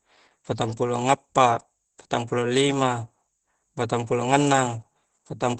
patang pulong appa, patang pulong lima, patang pulong annang, patang